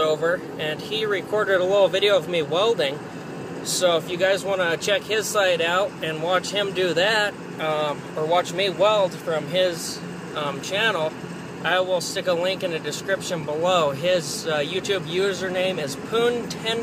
over and he recorded a little video of me welding. So, if you guys want to check his site out and watch him do that, um, or watch me weld from his um, channel, I will stick a link in the description below. His uh, YouTube username is